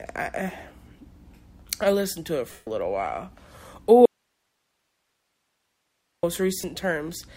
I, I listen to it for little while, or most recent terms